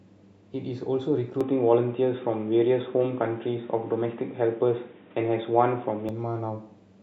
it is also recruiting volunteers from the various home countries of domestic helpers and has one from Myanmar now